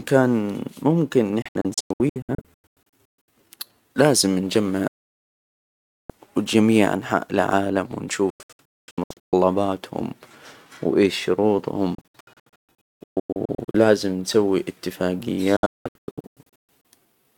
كان ممكن نحنا نسويها، لازم نجمع وجميع أنحاء العالم ونشوف إيش متطلباتهم وإيش شروطهم، ولازم نسوي اتفاجيات و